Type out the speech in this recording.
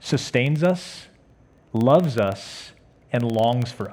sustains us, loves us, and longs for